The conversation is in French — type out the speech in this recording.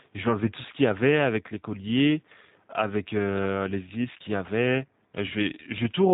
je vais enlever tout ce qu'il y avait avec les colliers, avec euh, les vis qu'il y avait. Je vais, je vais tout